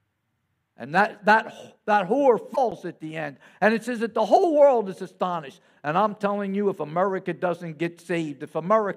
And that, that, that whore falls at the end. And it says that the whole world is astonished. And I'm telling you, if America doesn't get saved, if America